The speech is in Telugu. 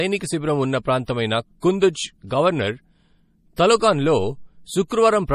సైనిక శిబిరం ఉన్న ప్రాంతమైన కుందుజ్ గవర్నర్, తలోకాన్లో శుక్రవారం